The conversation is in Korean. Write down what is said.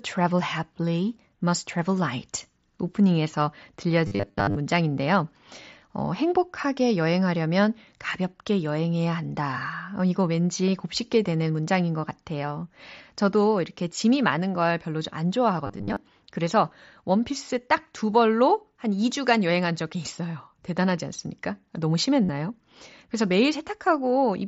travel happily must travel light. 오프닝에서 들려드렸던 문장인데요. 어, 행복하게 여행하려면 가볍게 여행해야 한다. 어, 이거 왠지 곱씹게 되는 문장인 것 같아요. 저도 이렇게 짐이 많은 걸 별로 안 좋아하거든요. 그래서 원피스 딱 두 벌로 한 2주간 여행한 적이 있어요. 대단하지 않습니까? 아, 너무 심했나요? 그래서 매일 세탁하고